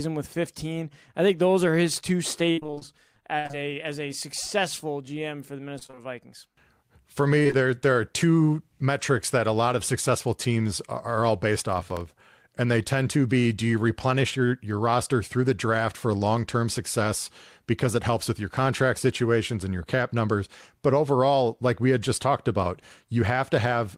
with 15. I think those are his two staples as a as a successful GM for the Minnesota Vikings for me, there there are two metrics that a lot of successful teams are all based off of, and they tend to be: do you replenish your your roster through the draft for long term success because it helps with your contract situations and your cap numbers? But overall, like we had just talked about, you have to have